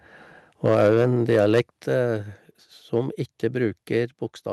Og òg en dialekt som ikke bruker